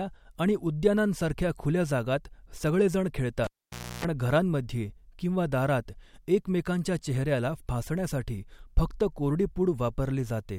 आणि उद्यानांसारख्या खुल्या जागांत सगळेजण खेळतात, पण घरांमध्ये किंवा दारात, एकमेकांच्या चेहऱ्याला फासण्यासाठी फक्त कोरडी पूड वापरली जाते.